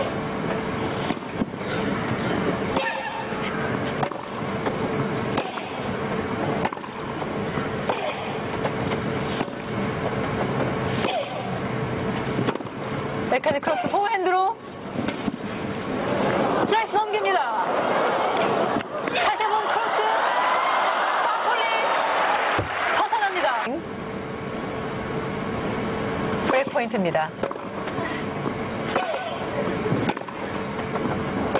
백핸드 크로스 포핸드로 슬라이스 넘깁니다. 다시 한번 크로스 바톨리 벗어납니다. 브레이크 포인트입니다.